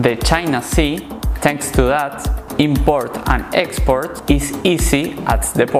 the China Sea, thanks to that, import and export is easy at the